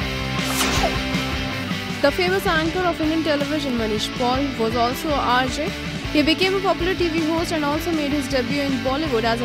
The famous anchor of Indian television Manish Paul was also a RJ he became a popular TV host and also made his debut in Bollywood as a